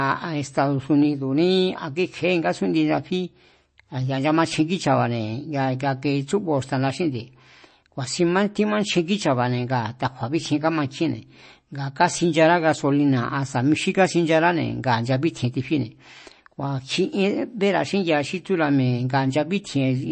A estado sunidóní a kíkje̱éni ngásún'ndie nchafí, a̱ya̱ nchamachjen kícha̱ba̱ne̱ nga ngake tsúboo̱ xta̱na xí nde̱, ku̱a̱sin tímanchjen kícha̱ba̱ne̱ nga ta kju̱a̱bíntsjien kámankjínne̱, nga káxinchará kasólina̱ a sa̱ mí xí kaxincharáne̱ ngaa̱ chabítji̱e̱n tifíne̱. Ku̱a̱kji ien xí bera̱a xíngi̱a̱a xí tsúra̱ mi̱e̱, ngaa̱ nchabítji̱e̱n